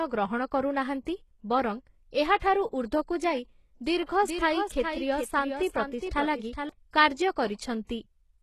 ଗ୍ରହଣ କରୁନାହାନ୍ତି, ବରଂ ଏହା ଠାରୁ ଊର୍ଦ୍ଧ୍ୱକୁ ଯାଇ ଦୀର୍ଘସ୍ଥାୟୀ କ୍ଷେତ୍ରୀୟ ଶାନ୍ତି ପ୍ରତିଷ୍ଠା ଲାଗି କାର୍ଯ୍ୟ କରିଛନ୍ତି ।